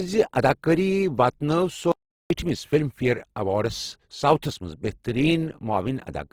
اداکٲری واتنٲو سۅ شیٖٹھ مِس فلم فییر ایوارڈز ساوتھس منٛز بہترین معاون اداکارہ